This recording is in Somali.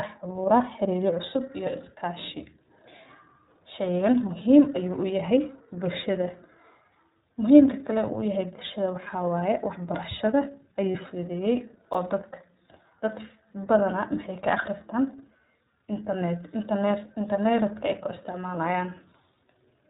awura xarira cusub iyo iskashi. Shayqan muhiim ayu uyahay bulshada muhimka kale u yahay bulshada waxawaye wax barshada ayu fudhedheye oo dad badhana maxay ka aqristan internetka ayaqo isticmalayan.